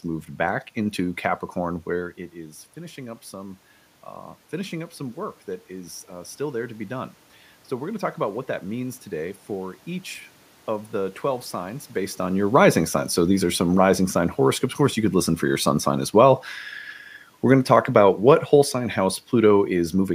moved back into Capricorn, where it is finishing up some uh, finishing up some work that is uh, still there to be done. So we're going to talk about what that means today for each of the 12 signs based on your rising sign. So these are some rising sign horoscopes. Of course, you could listen for your sun sign as well. We're going to talk about what whole sign house Pluto is moving